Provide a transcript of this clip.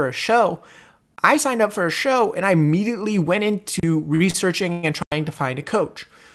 for a show, I signed up for a show and I immediately went into researching and trying to find a coach.